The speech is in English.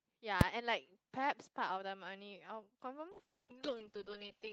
ya and like perhaps part of the money I'll confirm look into donating